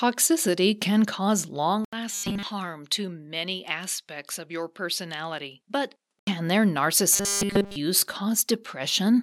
toxicity can cause long lasting harm to many aspects of your personality, but can their narcissistic abuse cause depression,